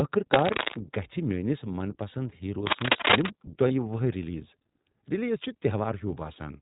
ٲخٕر کار، گژھ میٲنس من پسند ہیرو سٕنز فلم دۄیہ وہٕرۍ ریلیز، ریلیز چھ تہوار ہیو باسان۔